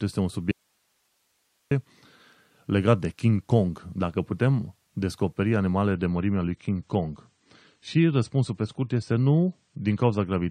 este un subiect legat de King Kong. Dacă putem descoperi animale de mărimea lui King Kong. Și răspunsul pe scurt este nu, din cauza